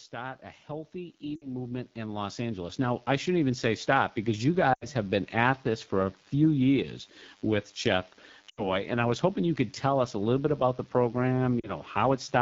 start a healthy eating movement in Los Angeles. Now, I shouldn't even say stop because you guys have been at this for a few years with Chef Choi. And I was hoping you could tell us a little bit about the program, know, how it